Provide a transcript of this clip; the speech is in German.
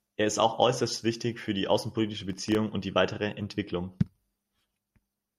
Er ist auch äußerst wichtig für die außenpolitischen Beziehungen und die weitere Entwicklung.